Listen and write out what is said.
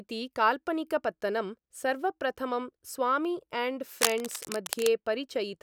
इति काल्पनिकपत्तनं सर्वप्रथमं स्वामी अण्ड् फ्रेण्ड्स् मध्ये परिचयितम्।